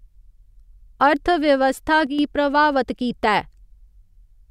अर्थव्यवस्थआ गी प्रवावत कीता ऐ।